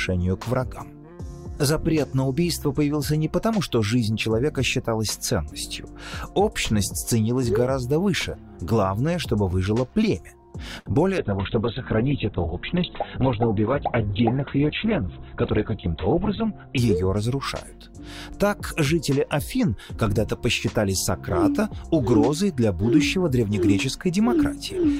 отношению к врагам. Запрет на убийство появился не потому, что жизнь человека считалась ценностью. Общность ценилась гораздо выше. Главное, чтобы выжило племя. Более того, чтобы сохранить эту общность, можно убивать отдельных ее членов, которые каким-то образом ее разрушают. Так жители Афин когда-то посчитали Сократа угрозой для будущего древнегреческой демократии,